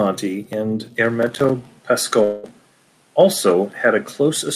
Gismonti and Hermeto Pascoal also had a close